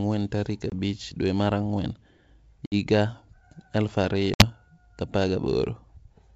ang'wen tarik 05.04.2018